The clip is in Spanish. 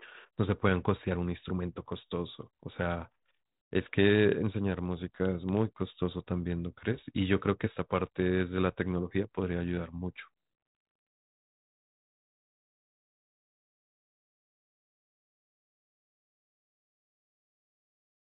no se puedan costear un instrumento costoso. O sea, es que enseñar música es muy costoso también, ¿no crees? Y yo creo que esta parte de la tecnología podría ayudar mucho.